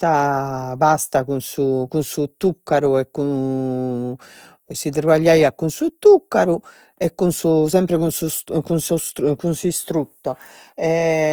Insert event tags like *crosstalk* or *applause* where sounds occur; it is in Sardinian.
custa pasta cun su cun su tuccaru, e cun si tribagliat cun su tuccaru e cun su sempre cun su cun su cun s'istrutto, *hesitation*